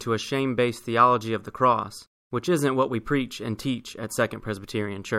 to a shame based theology of the cross, which isn't what we preach and teach at Second Presbyterian